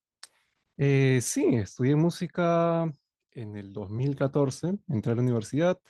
Eh, sí, estudié música en el 2014, entré a la universidad,